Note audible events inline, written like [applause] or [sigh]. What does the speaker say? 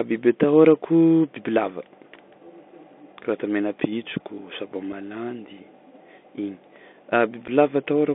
Biby atahaorakoo, bibilava, karaha ataon'ny menapitsokoo; sabaoha malandyy igny [hesitation] bibilava atahaorako